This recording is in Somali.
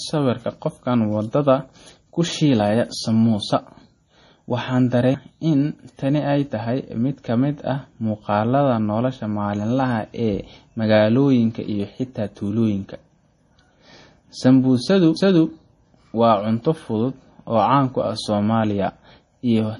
sawirkan qofka waddada ku shiilaya sambusa, waxaan dareemaa in tani tahay mid ka mid ah muuqaalada nolosha maalinlaha ah ee magaalooyinka iyo xitaa tuulooyinka. sambusadu waa cunto fudud oo caan ka ah Soomaaliya iyo